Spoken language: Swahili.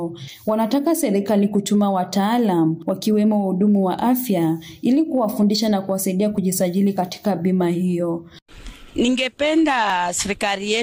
Wanataka serikali kutuma wataalam wakiwemo wahudumu wa afya ili kuwafundisha na kuwasaidia kujisajili katika bima hiyo. Ningependa serikali